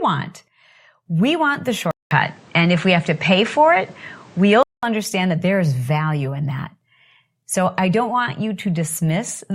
want. We want the shortcut. And if we have to pay for it, we also understand that there is value in that. So I don't want you to dismiss the